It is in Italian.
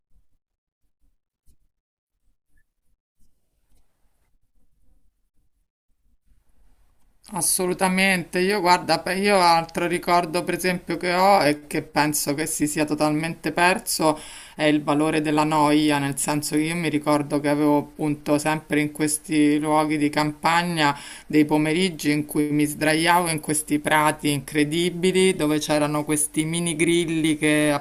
Assolutamente, io guarda, pe- io altro ricordo per esempio che ho e che penso che si sia totalmente perso è il valore della noia, nel senso che io mi ricordo che avevo appunto sempre in questi luoghi di campagna dei pomeriggi in cui mi sdraiavo in questi prati incredibili dove c'erano questi mini grilli che